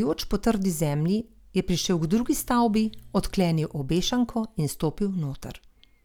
po trdi zemlji, je prišel k drugi stavbi, odklenil obešanko in stopil noter.